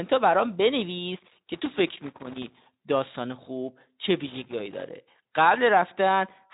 ها برام بنویس که تو فکر میکنی داستان خوب چه ویژگیهایی داره قبل رفتن